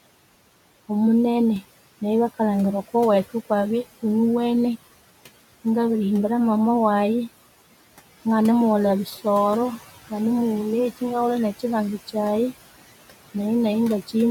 omunene neribya ngalhangira okuwethu ikwabi kunuwene ingabirihimbira mama wayi inganemuwulha ebisoro, nganemuwulekyi ingawula nekyibanza kyayi, nayi nayi ingakyihimbaku